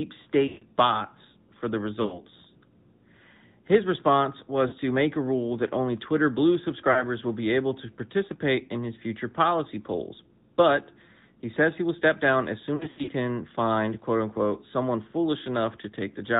state bots for the results. His response was to make a rule that only Twitter Blue subscribers will be able to participate in his future policy polls, but he says he will step down as soon as he can find, quote unquote, someone foolish enough to take the